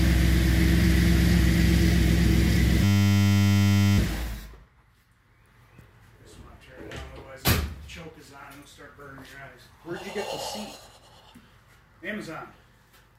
choke chokers on and start burning your eyes. Where'd you get the seat? Amazon.